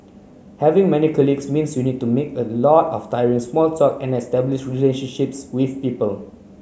having many colleagues means you need to make a lot of tiring small talk and establish relationships with people